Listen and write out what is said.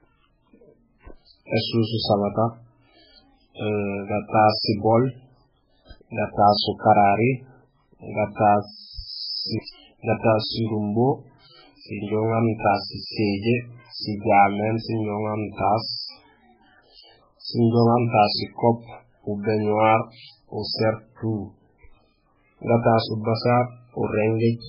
ésus usamata, gataas sibool, gataas ukarari, gataas sirumbo, yo inja uŋa nutaas siséjee, sijaméén sinja uŋa nutaas, sinja uŋa nutaas sikop, ubéñuwar uséér tout gataas ubasa, uringééj